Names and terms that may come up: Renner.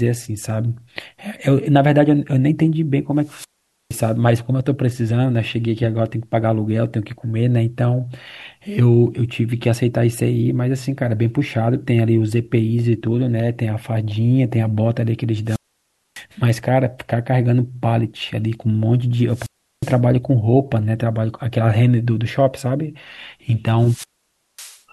assim, sabe? É, Eu, na verdade, eu, eu nem entendi bem como Mas como eu tô precisando, né? Cheguei aqui agora, tenho que pagar aluguel, tenho que comer, né? Então, eu, eu tive que aceitar isso aí, mas assim, cara, bem puxado. Tem ali os EPIs e tudo, né? Tem a fadinha, tem a bota ali que eles Mas, cara, ficar carregando pallet ali com um monte de. trabalha com roupa, né? Trabalha com aquela Renner do, do shopping, sabe? Então,